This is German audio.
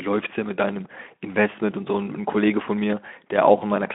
läuft es denn mit deinem Investment und so. Und ein Kollege von mir, der auch in meiner